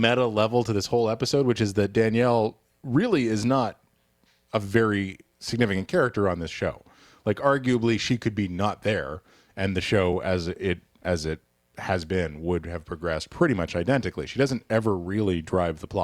meta level to this whole episode, which is that Danielle really is not a very significant character on this show. Like arguably she could be not there and the show as it as it has been would have progressed pretty much identically. She doesn't ever really drive the